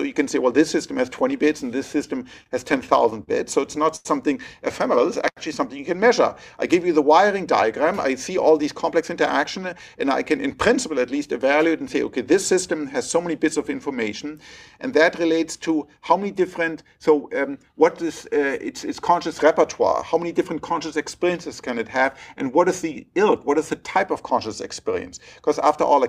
you can say, well, this system has 20 bits and this system has 10,000 bits. So it's not something ephemeral. It's actually something you can measure. I give you the wiring diagram. I see all these complex interaction, and I can, in principle, at least evaluate and say, okay, this system has so many bits of information, and that relates to how many different. So um, what is uh, its, its conscious repertoire? How many different conscious experiences can it have? And what is the ilk? What is the type of conscious experience? Because after all, a